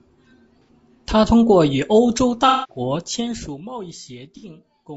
他通过与欧洲大国签署贸易协定巩